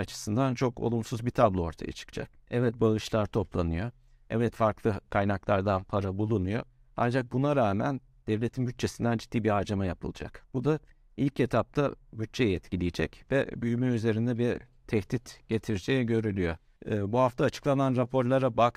açısından çok olumsuz bir tablo ortaya çıkacak. Evet bağışlar toplanıyor. Evet farklı kaynaklardan para bulunuyor. Ancak buna rağmen devletin bütçesinden ciddi bir harcama yapılacak. Bu da ilk etapta bütçeyi etkileyecek ve büyüme üzerinde bir tehdit getireceği görülüyor. E, bu hafta açıklanan raporlara